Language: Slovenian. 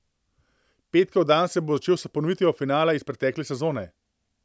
Petkov dan se bo začel s ponovitvijo finala iz pretekle sezone.